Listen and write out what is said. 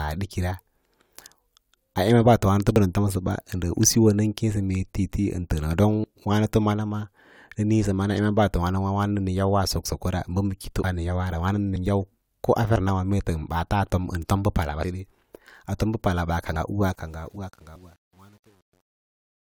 dikira a em mebato wano bə nən tomsə ba ən síyo nə keẽ tíítíí ən təə bəwa kuma wâno nə yawa soksokora kifo ba nəyawa wâno nən yau ko a fer nawâ mee tə ma ɓaats bə tom bə pala ɓa sseɗe, bə pala ba a kagge ǔwǎ a kangge ūwà, akang ūwǎ wàno ndə